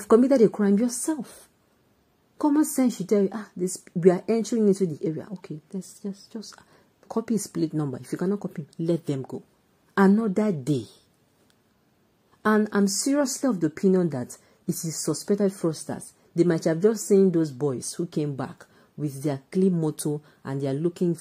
have committed a crime yourself. Common sense should tell you, ah, this we are entering into the area. Okay, let's just just copy split number. If you cannot copy, let them go. Another day. And I'm seriously of the opinion that it is suspected fraudsters. They might have just seen those boys who came back with their clean motto and they are looking